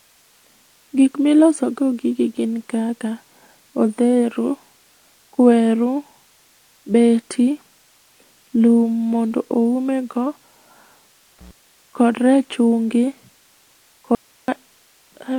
Gik milosogo gigi gin kaka odher, kweru, beti, lum mondo oume go, kod rachungi kod a...